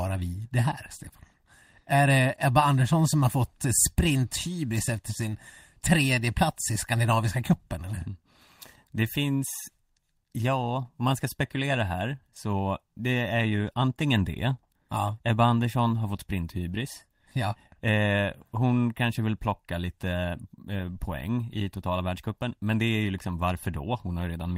vi det här, Stefan? Är det Ebba Andersson som har fått sprinthybris efter sin tredje plats i Skandinaviska cupen eller? Mm. Det finns Ja, om man ska spekulera här så det är ju antingen det ja. Ebba Andersson har fått sprinthybris Ja eh, Hon kanske vill plocka lite eh, poäng i totala världskuppen Men det är ju liksom varför då? Hon har ju redan